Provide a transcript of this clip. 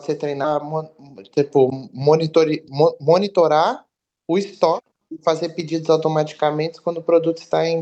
ser treinada para, tipo, monitore, mo- monitorar o estoque e fazer pedidos automaticamente quando o produto está em